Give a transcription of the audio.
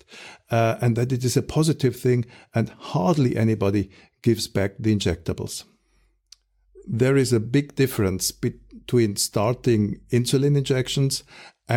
uh, and that it is a positive thing and hardly anybody gives back the injectables there is a big difference between starting insulin injections